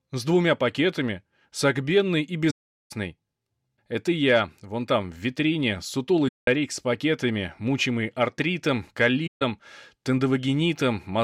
С двумя пакетами, согбенный и безрадостный. Это я, вон там, в витрине, сутулый старик с пакетами, мучимый артритом, колитом, тендовагенитом,